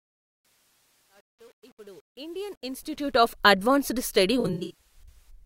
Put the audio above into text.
Viceregal లాడ్జ్లో ఇప్పుడు Indian institute of advanced study ఉంది.